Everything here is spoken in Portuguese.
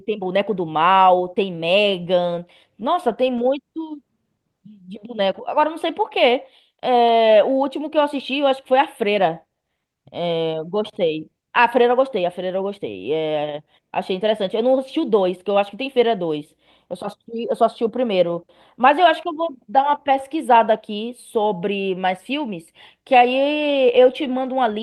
tem Boneco do Mal, tem Megan. Nossa, tem muito de boneco. Agora, eu não sei por quê. É, o último que eu assisti, eu acho que foi A Freira. É, gostei. Ah, A Freira eu gostei, a Freira eu gostei. É, achei interessante. Eu não assisti o dois, que eu acho que tem Freira dois. Eu só assisti, eu só assisti o primeiro. Mas eu acho que eu vou dar uma pesquisada aqui sobre mais filmes, que aí eu te mando uma